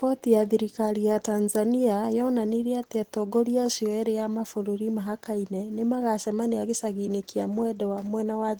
Riboti ya thirikari ya Tanzania yonanirie atĩ atongoria acio erĩ a mabũrũri mahakaine nĩ magacemania gĩcagi-inĩ kĩa Mwendwa mwena wa